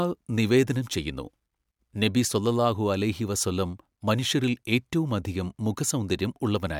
നിവേദനം ചെയ്യുന്നു, നബി സ്വല്ലല്ലാഹു അലൈഹി വ സല്ലം മനുഷ്യരിൽ ഏറ്റവുമധികം മുഖസൗന്ദര്യം ഉളളവനായിരുന്നു.